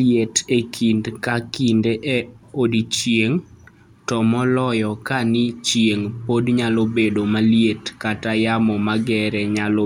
liet e kinde ka kinde e odiechieng', to moloyo kapo ni chieng' pod nyalo bedo maliet kata yamo mager nyalo